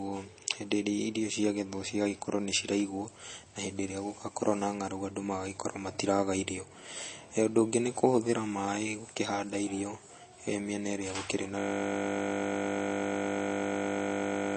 hĩndĩ ĩrĩa irio ciagethwo cigagĩkorwo nĩ ciraigwo, na hĩndĩ ĩrĩa gũgakorwo na ng'aragu andũ magakorwo matiraga irio. Ũndũ ũngĩ nĩ kũhũthĩra maaĩ gũkĩhanda irio mĩena ĩrĩa gũkĩrĩ na